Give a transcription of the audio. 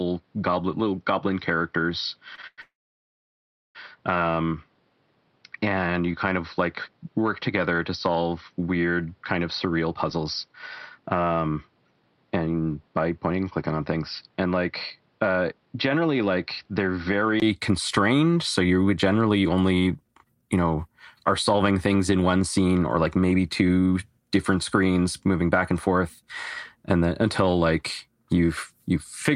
goblin little goblin characters. Um, and you kind of like work together to solve weird kind of surreal puzzles. Um, and by pointing and clicking on things and like uh, generally like they're very constrained so you would generally only you know are solving things in one scene or like maybe two different screens moving back and forth and then until like you've you've figured